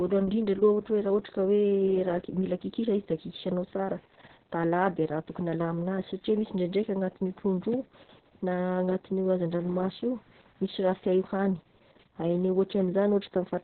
voalohany indrindra aloha ohatra hoe raha ohatry ka hoe raha ki- mila kikisa izy da kikisanao sara da alà aby e raha tokony alà amign'azy satria misy ndraindraika agnatin'io trondro io, na agnatin'io hazan-dranomasy io, misy raha sy hay hoagny, a hay gny ohatra an'izagny ohatry tamy faritry